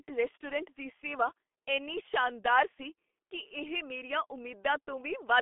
restaurant ਦੀ ਸੇਵਾ ਇੰਨੀ ਸ਼ਾਨਦਾਰ ਸੀ ਕੀ ਇਹ ਮੇਰੀਆਂ ਉਮੀਦਾਂ ਤੋਂ ਵੀ ਵੱਧ